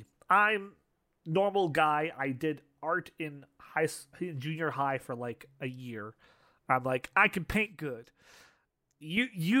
I'm normal guy. I did art in high junior high for like a year. I'm like I can paint good. You you